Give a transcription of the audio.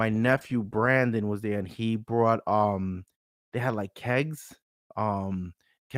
my nephew Brandon was there and he brought um they had like kegs, um